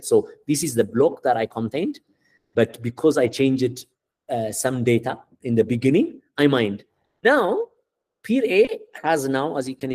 So this is the block that I contained, but because I changed uh, some data in the beginning, I mined. Now, peer A has now, as you can